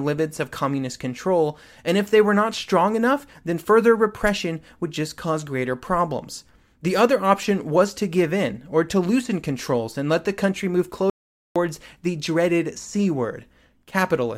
limits of communist control, and if they were not strong enough, then further repression would just cause greater problems. The other option was to give in, or to loosen controls and let the country move closer towards the dreaded C word capitalism.